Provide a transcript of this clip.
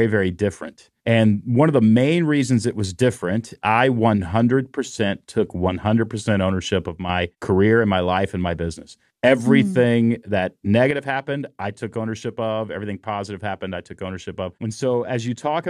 very different. And one of the main reasons it was different, I 100% took 100% ownership of my career and my life and my business. Everything mm. that negative happened, I took ownership of. Everything positive happened, I took ownership of. And so, as you talk